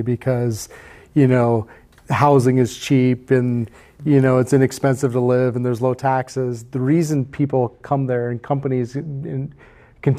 because, you know, housing is cheap and you know, it's inexpensive to live and there's low taxes. The reason people come there and companies